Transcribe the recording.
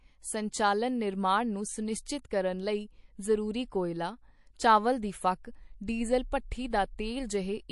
ਸੰਚਾਲਨ ਨਿਰਮਾਣ ਨੂੰ ਸੁਨਿਸ਼ਚਿਤ ਕਰਨ ਲਈ ਜ਼ਰੂਰੀ ਕੋਇਲਾ, ਚਾਵਲ ਦੀ ਫੱਕ, ਡੀਜ਼ਲ ਭੱਠੀ ਦਾ ਤੇਲ ਜਿਹੇ